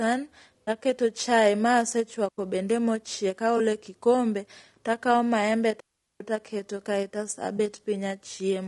san. aketo chai ma asechwako bende mochiek. Aolo e kikombe takao maembe to taketo kas abet piny achiemo.